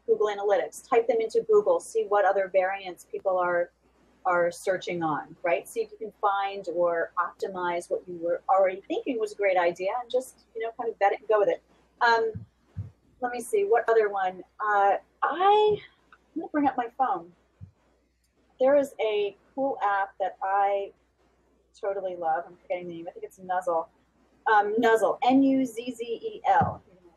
Google Analytics, type them into Google, see what other variants people are are searching on, right? See if you can find or optimize what you were already thinking was a great idea and just, you know, kind of vet it and go with it. Um, let me see, what other one? Uh, I, I'm gonna bring up my phone. There is a cool app that I totally love. I'm forgetting the name. I think it's Nuzzle um, Nuzzle. N U Z Z E L.